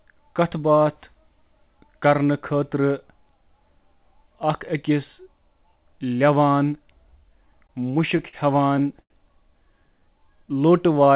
گردٕچ بٮ۪مٲرۍ تہٕ